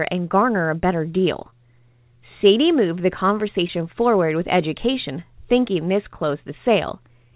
and garner a better deal. Sadie moved the conversation forward with education, thinking this closed the sale,